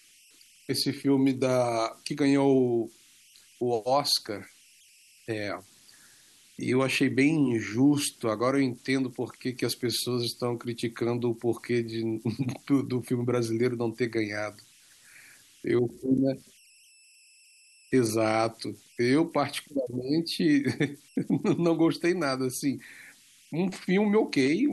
esse filme da que ganhou o o Oscar, é, e eu achei bem injusto. Agora eu entendo por que que as pessoas estão criticando o porquê de, do, do filme brasileiro não ter ganhado. Eu, né? Exato. Eu, particularmente, não gostei nada, assim. Um filme ok,